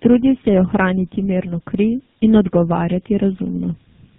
Trudil se je ohraniti mirno kri in odgovarjati razumno.